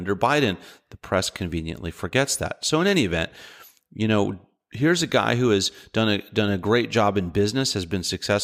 under Biden. The press conveniently forgets that. So, in any event, you know, here's a guy who has done a, done a great job in business, has been successful,